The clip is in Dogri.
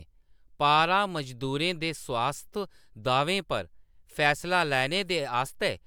पारा मजदूरें दे स्वास्थ दाह्‌वें पर फैसला लैने दे आस्तै